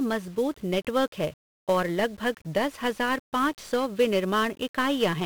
मज़बूत नेटवर्क है और लगभग दस हज़ार पाँच सौ विनिर्माण इकाइयाँ